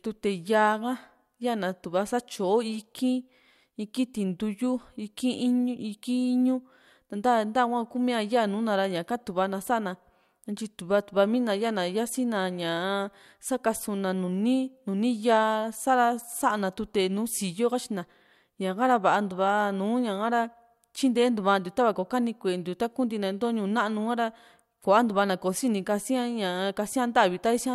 tute yaa ka yana tu´va satyo iki´n iki´n tintuyu iki´n iñú iki´n iñú ntahua kumi´a yaa nuu´na ra ñaka tu´va na sa´na ntyi tu´va tu´va mina yana yasi na ñaa sakasuna nuni nuni yaa sa´ra sa´a na tute nuni nùù síyoo katyina ñaka ra va´ntuva nùù ñaka ra tyintentua ntiu tava kò´o kani kuentiu taku ntina into ñuu nanu ra kuantu´vana kò´o sini kasia ña kasia ntavi ta isia